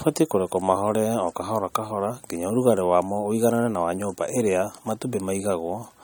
mabatiĩ kũrekwo mahore o kahora kahora nginya ũrugarĩ wamo ũiganane na wa nyũmba ĩrĩa matumbĩ maigagwo